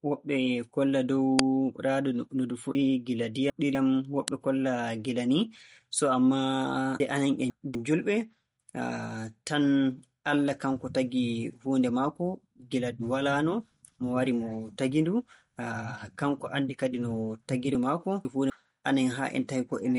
woɓɓe kolla dow raa no ndu fuɗɗiri gila ndiyam, woɓɓe kolla gila nihi. So ammaa nde enen en juulɓe tan Allah kanko tagi huunde maako gila ndu walaano, Mo wari o tagi-ndu. Kanko kadi anndi no o tagiri huunde maako. Anen haa en tawi ko'e